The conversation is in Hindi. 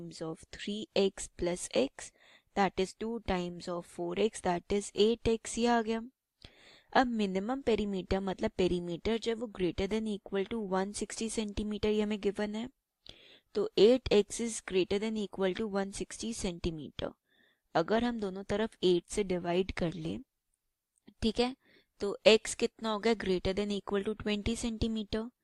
of three x plus x that is two times of four x that is eight x ये आ गया अब मिनिमम पेरीमीटर मतलब पेरीमीटर जो है वो greater than equal to 160 centimetre ये हमें गिवन है तो 8x is greater than equal to 160 centimetre अगर हम दोनों तरफ 8 से डिवाइड कर लें ठीक है तो x कितना हो गया greater than equal to 20 centimetre